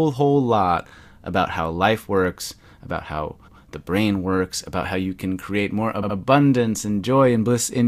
whole lot about how life works, about how the brain works, about how you can create more abundance and joy and bliss in